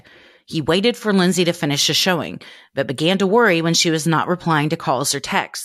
He waited for Lindsay to finish the showing, but began to worry when she was not replying to calls or texts,